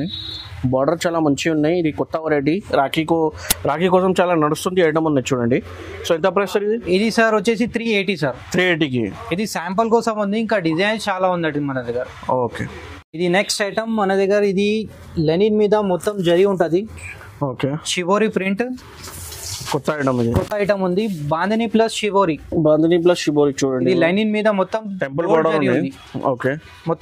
border చాలా మంచిగా ఉన్నాయి ఇది కొత్త వెరైటీ కో రాఖీ కోసం చాలా నడుస్తుంది ఐటమ్ ఉంది చూడండి సో ఎంత ప్రైస్ సార్ ఇది ఇది సార్ వచ్చేసి త్రీ ఎయిటీ సార్ త్రీ ఎయిటీకి ఇది శాంపుల్ కోసం ఉంది ఇంకా డిజైన్ చాలా ఉందండి మన దగ్గర ఓకే ఇది నెక్స్ట్ ఐటమ్ మన దగ్గర ఇది లెనిన్ మీద మొత్తం జరిగి ఉంటుంది ఓకే శివోరి ప్రింట్ కొత్త ఐటమ్ ఉంది కొత్త ఐటమ్ ఉంది bandhani plus shibori bandhani plus shibori చూడండి ఇది లైనింగ్ మీద మొత్తం టెంపుల్ కూడా ఉంది ఓకే మొత్తం